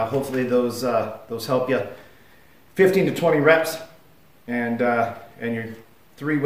hopefully those, uh, those help you. 15 to 20 reps and, uh, and your three